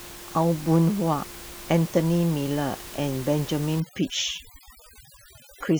Aw Boon Haw Anthony Miller and Benjamin Peach